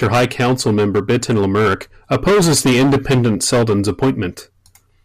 High Council member Betan Lamurk opposes the independent Seldon's appointment.